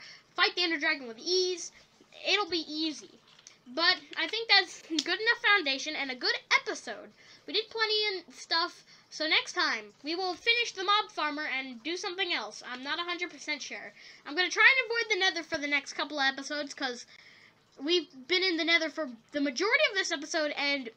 fight the ender dragon with ease. It'll be easy. But I think that's good enough foundation and a good episode. We did plenty of stuff, so next time we will finish the mob farmer and do something else. I'm not 100% sure. I'm going to try and avoid the nether for the next couple of episodes because we've been in the nether for the majority of this episode and